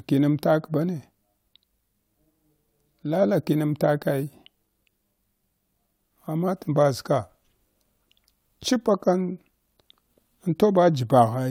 kinuntak ba ne lala kinamtakai amma t’ mbaʒta chupakang antuba jiba ghan